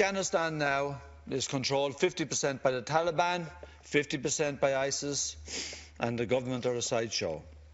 Afghanistan now is controlled 50% by the Taliban, 50% by ISIS, and the government are a sideshow.